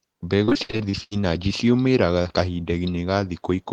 Mbegũ cia thibinaci cĩumĩraga kahindainĩ ga thikũ